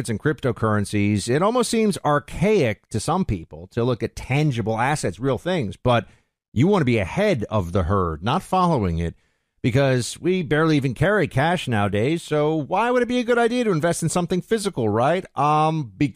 and cryptocurrencies, it almost seems archaic to some people to look at tangible assets, real things. But you want to be ahead of the herd, not following it because we barely even carry cash nowadays. So why would it be a good idea to invest in something physical, right? Um,